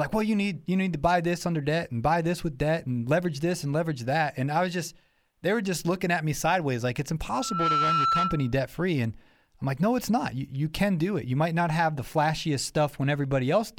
like, well, you need you need to buy this under debt and buy this with debt and leverage this and leverage that. And I was just, they were just looking at me sideways, like it's impossible to run your company debt free. And I'm like, no, it's not. You, you can do it. You might not have the flashiest stuff when everybody else